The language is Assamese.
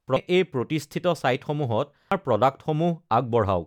এই প্ৰতিষ্ঠিত ছাইটসমূহত প্ৰ'ডাক্টসমূহ আগবঢ়াওক।